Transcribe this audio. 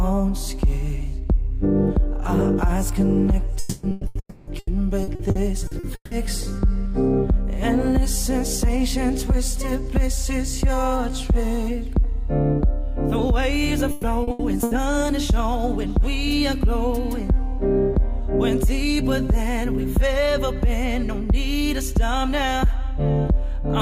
own skin our eyes connecting nothing can break this fix endless sensation twisted places your trick the waves are flowing sun is showing we are glowing went deeper than we've ever been no dumb now. Our